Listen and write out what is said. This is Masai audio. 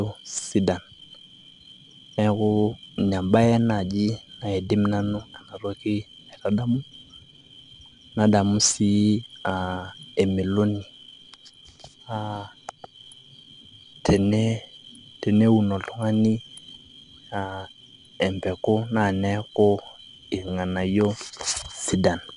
sidan. neku ine embae naji naidim nanu ena toki aitadamu. nadamu sii emeloni teneun oltungani empeku naa neeku irnganayio sidan.